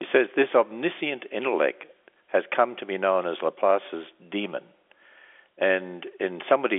He says this omniscient intellect has come to be known as Laplace's demon. And in somebody